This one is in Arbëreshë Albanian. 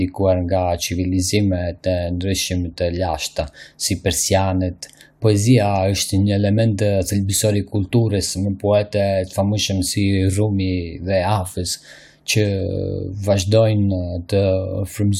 ndikuar nga civilizime të ndryshme të lashta, si persianët. Poezia është një element thelbësor i kulturës, me poetë të famshëm si Rumi dhe Hafez që vazhdojnë të